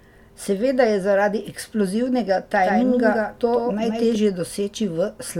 Seveda je zaradi eksplozivnega tajminga to najteže doseči v